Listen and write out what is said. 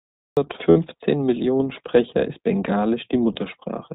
zweihundertfünfzehn Millionen Sprecher ist Bengalisch die Muttersprache.